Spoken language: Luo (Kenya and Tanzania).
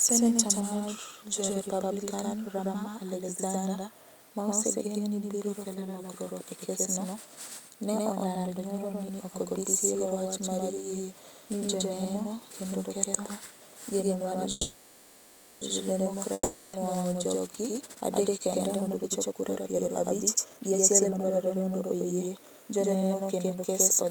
Seneta mar jo republican Lamar Alexander, maneosegen ni biro kelo lokruok e kes no, ne olando nyoro ni oko bi siro wach mar yie ni joneno kendo ketho geno mar jo democrats nuang'o jog gi adek kende mondo gichop kura piero abich gi achiel madwarore mondo oyie joneno kendo kes